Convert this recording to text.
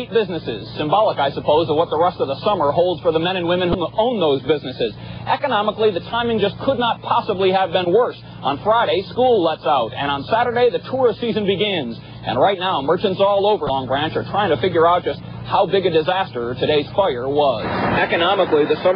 eight businesses. Symbolic, I suppose, of what the rest of the summer holds for the men and women own, own those businesses. Economically, the timing just could not possibly have been worse. On Friday, school lets out, and on Saturday, the tourist season begins. And right now, merchants all over Long Branch are trying to figure out just how big a disaster today's fire was. Economically, the summer